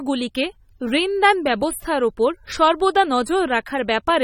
ব্যাঙ্কগুলিকে ঋনদান ব্যবস্থার ওপর সর্বদা নজর রাখার ব্যাপারেও